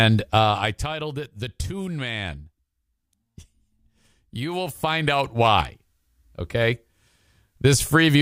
and uh, I titled it The Tune Man. you will find out why. Okay? This free view,